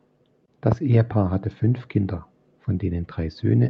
Das Ehepaar hatte fünf Kinder, von denen drei Söhne